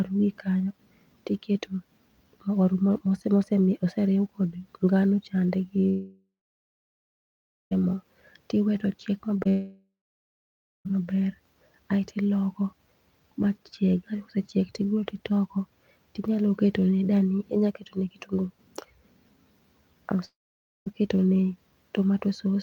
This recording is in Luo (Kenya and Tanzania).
waru gi kanyo, tiketo waru moseriw kod ngano chande gi mo. Tiwe tochiek maber maber, aeti loko, ma chiegi. Kae kosechiek tibiro titoko, tinyalo keto ne dani, inyalo keto ne kitungu. Ah ketone vtomato sauce